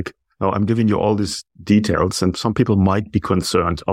Now I'm giving you all these details and some people might be concerned